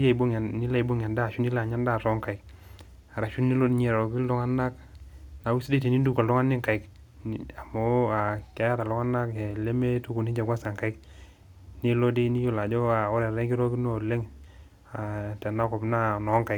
aibung ashu nilo anya edaa too kaik, arashu nilo airoroki iltungana, neaku isidai tenituku oltungani nkaik. Amu keeta iltungana leneituku ninche kwasa nkaik nilo doi niyiolo ajo ore ekirorookino ooleng aah tena kop naa enokaik.